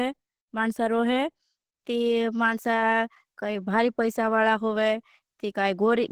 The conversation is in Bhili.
मांसा रोहे ती मांसा काई भारी पैसा वाला होगे ती काई।